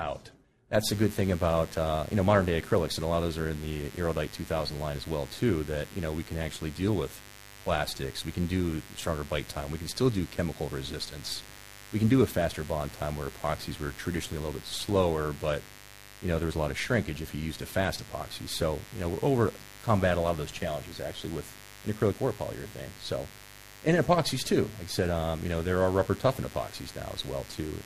out. That's a good thing about uh, you know modern day acrylics, and a lot of those are in the Araldite 2000 line as well too. That you know we can actually deal with plastics. We can do stronger bite time. We can still do chemical resistance. We can do a faster bond time where epoxies were traditionally a little bit slower, but you know there was a lot of shrinkage if you used a fast epoxy. So you know we're over combat a lot of those challenges actually with an acrylic or polyurethane. So and epoxies too. Like I said, um, you know there are rubber toughened epoxies now as well too,